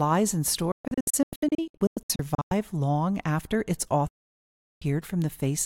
lies in store for this symphony? Will it survive long after its author disappeared from the face